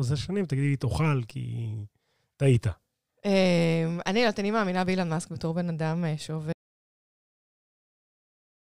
זה שנים, תגידי לי, תאכל, כי טעית. אמ, אני יודעת, אני מאמינה באילן מאסק בתור בן אדם אה, שעובד מיזמים,